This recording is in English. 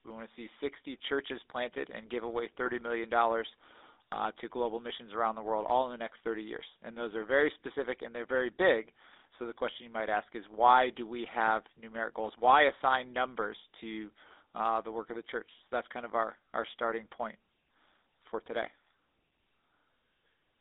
We want to see 60 churches planted and give away $30 million. Uh, to global missions around the world, all in the next 30 years. And those are very specific and they're very big. So, the question you might ask is why do we have numeric goals? Why assign numbers to uh, the work of the church? So, that's kind of our, our starting point for today?